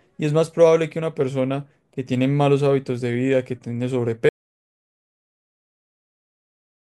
y es más probable que una persona que tiene malos hábitos de vida, que tiene sobrepeso,